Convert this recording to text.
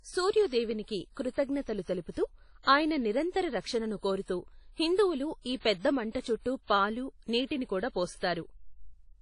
సూర్యు దేవునికి కృతజ్ఞతలు తెలుపుతూ, ఆయన నిరంతర రక్షణను కోరుతూ హిందువులు ఈ పెద్దమంట చుట్టూ పాలు, నీటిని కూడా పోస్తారు.